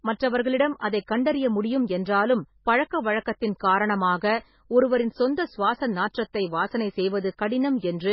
மற்றவர்களிடம் அதைக் கண்டறிய முடியும் என்றாலும், பழக்கவழக்கத்தின் காரணமாக ஒருவரின் சொந்த சுவாச நாற்றத்தை வாசனை செய்வது கடினம் என்று